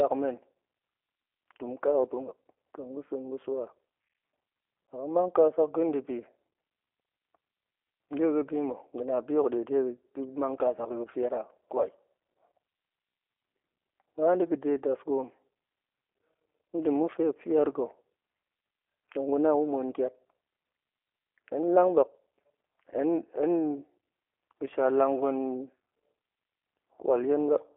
ɓak men dum kaga̱ ga̱ pa̱ma̱p tong ga̱ sa̱ ga̱ swa la ga̱mang kasak ga̱ debi ga̱ a ga̱ bi ma̱, ga̱ na bihok de dega̱ ga̱ mang kasak fofeira kwai muan de ga̱de daskoom dema̱ ga̱fe ma̱p feir ga̱ tong ga̱na gu muan kiat hen lang bak hen hen hen ga̱sha lang gwen kwalyen ba